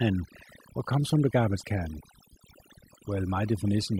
And what comes from the garbage can? Well, my definition